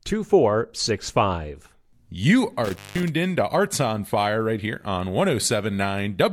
2465. You are in to Arts on Fire right here on 1079